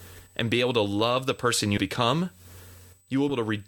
and be able to love the person you become. You will to